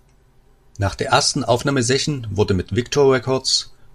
Nach der ersten Aufnahmesession wurde mit Victor Records